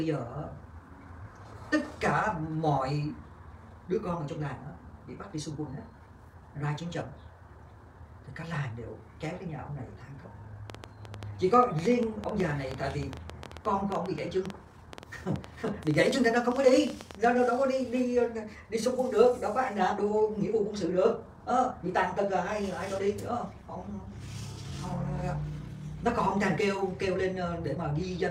bây giờ tất cả mọi đứa con ở trong làng bị bắt đi xung quân hết ra chiến trận thì cả làng đều kéo cái nhà ông này than khóc chỉ có riêng ông già này tại vì con của ông bị gãy chân bị gãy chân nên nó không có đi nó đâu, đâu có đi đi đi xung quân được đâu có anh làm đồ nghĩa vụ quân sự được ờ, bị tàn tật à ai ai nói đi nữa không, không nó còn không thằng kêu kêu lên ờ, để mà ghi